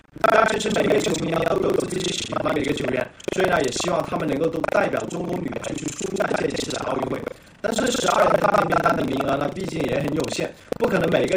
当然，其实每一个球迷啊都有自己喜欢的一个球员，所以呢也希望他们能够都代表中国女排去出战这一次的奥运会。但是十二人大名单的名额呢，毕竟也很有限，不可能每个球